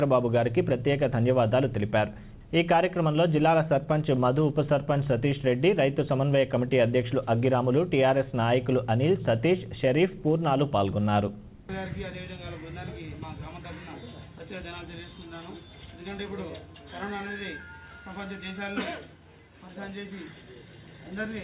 సురేంద్రబాబు గారికి ప్రత్యేక ధన్యవాదాలు తెలిపారు ఈ కార్యక్రమంలో జిల్లాల సర్పంచ్ మధు ఉప సర్పంచ్ సతీష్ రెడ్డి రైతు సమన్వయ కమిటీ అధ్యక్షులు అగ్గిరాములు టీఆర్ఎస్ నాయకులు అనిల్ సతీష్ షరీఫ్ పూర్ణాలు పాల్గొన్నారు